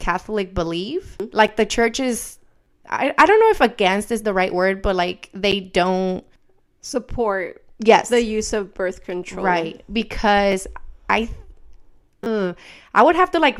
Catholic belief. Mm-hmm. Like, the church is, I, I don't know if against is the right word, but like they don't support yes the use of birth control right because i mm, i would have to like